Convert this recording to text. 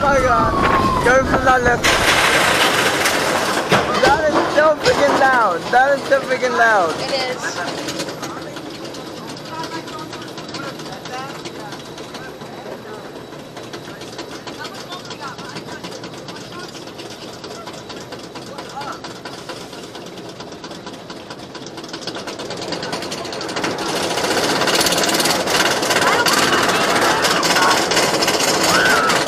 my god. Go from that left. That is so freaking loud. That is so freaking loud. It is.